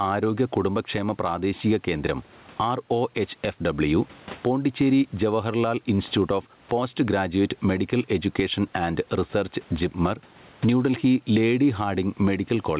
ആരോഗ്യ കുടുംബക്ഷേമ പ്രാദേശിക കേന്ദ്രം ROHFW, Pondicherry Jawaharlal institute of post graduate medical education and research JIPMER, New Delhi lady Hardinge medical